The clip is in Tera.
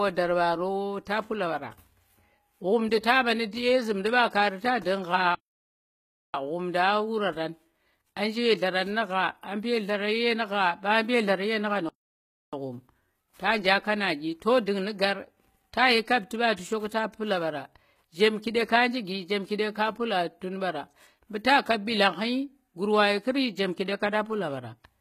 wadar paro ta pula bara. ghumdi ta ɓa nu̱ nyi zu̱mndi ɓa kaari ta ndungha ghumnda wuraran a Jelaran nu̱gha a mbelaran ye nu̱ gha mba mbelaram ye nu̱ gha nu̱ ghum ta nja Kanandiyi to ndu̱ng nu̱ gar. Ta yi kapti ɓa ntu̱ shokta pula ɓara. Njemkiɗ neka ndugi njemkiɗek ka pula tun ɓara mu̱ ta kap mbilanyi ngur wa yyi kiri njemkiɗek kaɗa pula ɓara